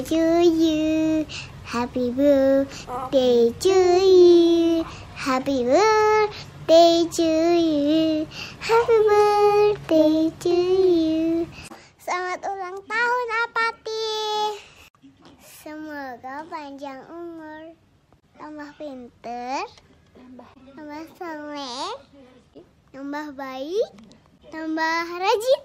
to you. Happy birthday to you. Happy birthday to you. Happy birthday to you. Selamat ulang tahun Apati. Semoga panjang umur, tambah pinter, tambah soleh, tambah baik, tambah rajin.